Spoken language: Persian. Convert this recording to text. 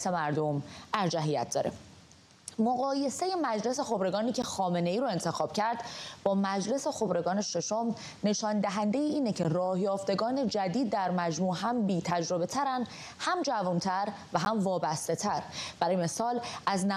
مردم ارجحیت داره مقایسه مجلس خبرگانی که خامنه ای رو انتخاب کرد با مجلس خبرگان ششم نشان دهنده اینه که راهیافتگان جدید در مجموع هم بی تجربه ترن هم جوانتر و هم وابسته تر برای مثال از